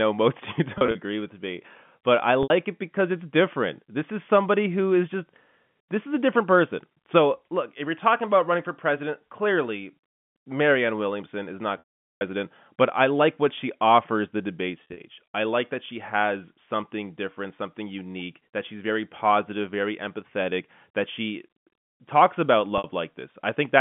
know most of you don't agree with me, but I like it because it's different. This is somebody who is just, this is a different person. So, look, if you're talking about running for president, clearly Marianne Williamson is not going president, but I like what she offers the debate stage. I like that she has something different, something unique, that she's very positive, very empathetic, that she talks about love like this. I think